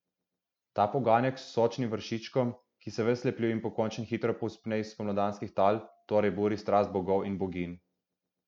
Ta poganjek s sočnim vršičkom, ki se ves lepljiv in pokončen hitro povzpne iz spomladanskih tal, torej buri strast bogov in boginj.